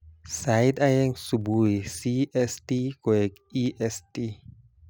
Sait aeng subui c.s.t koek e.s.t